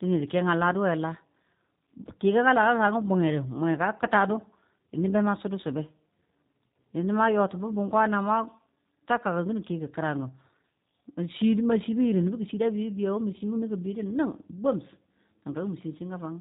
dinedu ke a laduwe la. ti̱ kuku ka la dula nge bunge du mwe ka kutadu yinu be ma sudu sube yinu ma yo tu bwan ma chakaku ki̱nin keku ki̱ranu ng chibu ma chibu yirin nubu ki̱ sibu a bibu biye wu mi si wumi ki̱ bidu bwams na kan mi si shknfanu